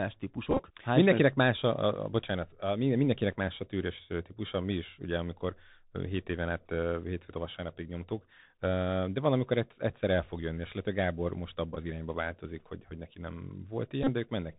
más típusok. Hány mindenkinek szem... más a, a, a bocsánat, a, mindenkinek más a tűrés típusa, mi is ugye, amikor 7 éven át a vasárnapig nyomtuk, de van, amikor egyszer el fog jönni, és lehet, Gábor most abba az irányba változik, hogy, hogy neki nem volt ilyen, de ők mennek